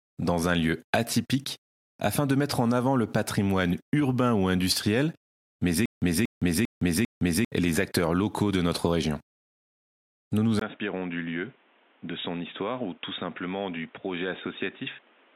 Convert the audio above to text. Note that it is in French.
dans un lieu atypique afin de mettre en avant le patrimoine urbain ou industriel mais et les acteurs locaux de notre région. Nous nous inspirons du lieu, de son histoire ou tout simplement du projet associatif